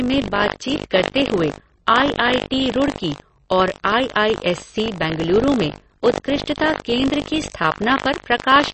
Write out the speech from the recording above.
में बातचीत करते हुए आई आई टी रूड़की और I I S C Bengaluru में उत्कृष्टता केंद्र की स्थापना पर प्रकाश